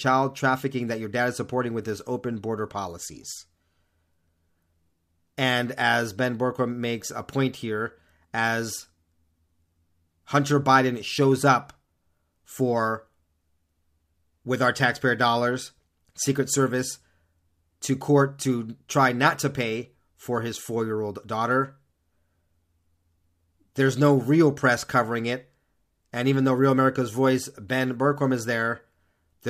child trafficking that your dad is supporting with his open border policies? And as Ben Bergquam makes a point here, as Hunter Biden shows up for with our taxpayer dollars Secret Service to court to try not to pay for his four year old daughter. There's no real press covering it. And even though Real America's Voice, Ben Bergquam is there, they're